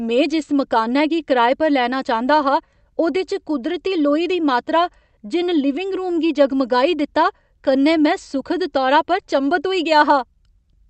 में जिस मकानै गी कराए पर लैना चांह्दा हा, ओह्दे च कुदरती लोई दी मात्तरा, जिन लिविंग रूम गी जगमगाई दित्ता, कन्नै में सुखद तौरा पर चंभत होई गेआ हा।